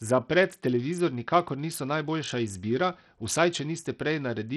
Za pred televizor nikakor niso najboljša izbira, vsaj če niste prej naredili